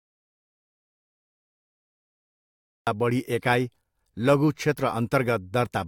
बढी एकाइ लघु क्षेत्रअन्तर्गत दर्ता